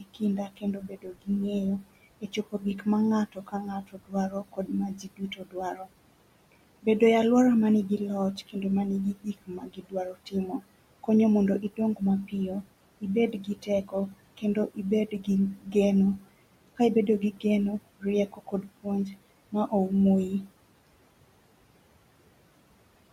kinda kendo bedo gi ng'eyo e chopo gik ma ng'ato ka ng'ato dwaro kod majiduto dwaro. Bedo e aluora manigi loch kendo manigi gik magidwaro timo konyo mondo gidong mapiyo. ibed gi teko, kendo ibed gi geno. Ka ibedo gi geno, rieko, kod puonj ma oumo wiyi.